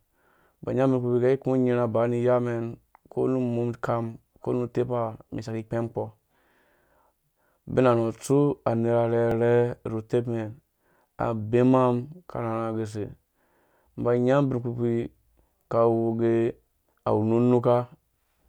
ĩmba inya ubin kpurukpi iki ikũ unyirhã aba ni iyamɛn uko nu umum ukam mum uko utepa isaki ikpɛ̃mkpo ubinanɔ̃ utsu a nera arherhe ru utepmɛn abemun aka rharha uge use ĩmba inyam ubin kparukpi kawu uge awu unumka